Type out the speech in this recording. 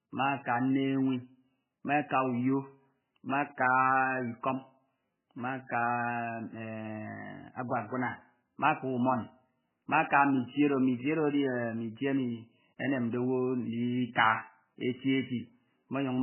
meka Nnewi, meka Uyo, meka Ikom, meka Akuakuna, meka Umon, meka mme itie oro, itie oro edi, itie emi enamde owu ndika, eti eti, monyuñ